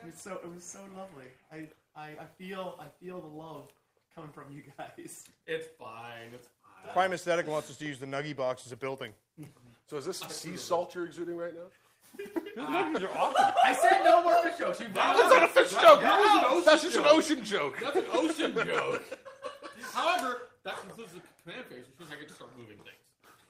It was so it was so lovely. I I, I feel I feel the love coming from you guys. It's fine. It's fine. Prime Aesthetic wants us to use the nuggy box as a building. So is this sea salt you're exuding right now? you are awesome. I said no more fish jokes. You That's not a fish joke. That, That's just an ocean joke. That's an ocean joke. However, that concludes the command phase, which means I get to start moving things.